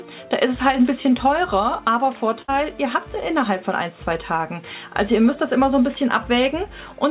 Da ist es halt ein bisschen teurer, aber Vorteil, ihr habt es innerhalb von 1-2 Tagen. Also ihr müsst das immer so ein bisschen abwägen und